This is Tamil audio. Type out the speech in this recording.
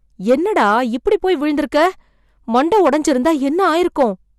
என்னடா, இப்படி போய் விழுந்திருக்கே, மண்டை ஒடைந்திருந்தா என்ன ஆய்ருக்கும்